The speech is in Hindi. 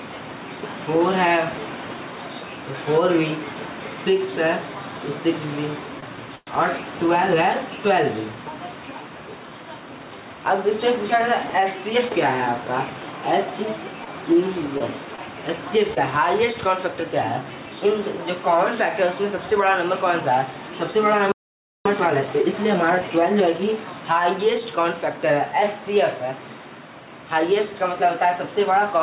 फोर है तो फोर भी सिक्स है तो सिक्स भी और ट्वेल्व है ट्वेल्व भी अब इससे पूछा जाता है एस सी एफ क्या है आपका H C F S C F क्या है हाइएस्ट कौन फैक्टर क्या है इन जो कॉमन फैक्टर है उसमें सबसे बड़ा नंबर कौन सा है सबसे बड़ा नंबर ट्वेल्व है तो इसलिए हमारा ट्वेल्व जो है कि हाइएस्ट कॉन फैक्टर है एस सी एफ है हाइएस्ट का मतलब होता है सबसे बड़ा